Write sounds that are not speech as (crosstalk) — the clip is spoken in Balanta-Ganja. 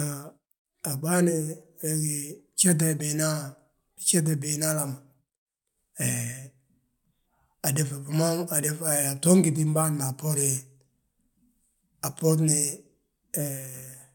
Aɓaani bjete, bjete bina alama, (hesitation) he a btoon gítim bâan ma a bboorin